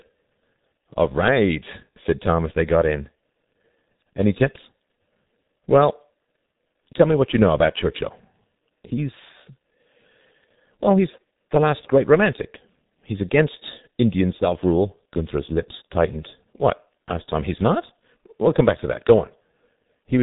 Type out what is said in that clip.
All right, said Tom as they got in. Any tips? Well, tell me what you know about Churchill. He's. Well, he's the last great romantic. He's against Indian self rule. Gunther's lips tightened. What? asked Tom. He's not? We'll come back to that. Go on. He